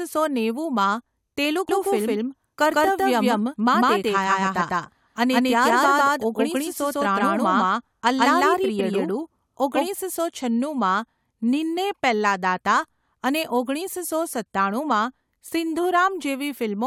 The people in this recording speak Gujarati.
નેવુંમાં તેલુગુ ફિલ્મ કર્તવ્યમમાં દેખાયા હતા અને ત્યારબાદ ઓગણીસસો ત્રાણુંમાં અલ્લારી પ્રિયડુ, ઓગણીસસો છન્નુંમાં નિન્ને પેલ્લાદાતા અને ઓગણીસસો સત્તાણુંમાં સિંધુરામ જેવી